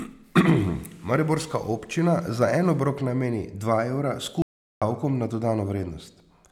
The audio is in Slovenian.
Mariborska občina za en obrok nameni dva evra skupaj davkom na dodano vrednost.